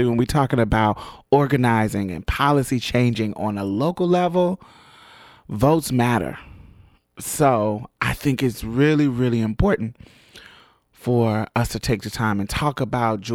when we're talking about organizing and policy changing on a local level. Votes matter. So I think it's really, really important for us to take the time and talk about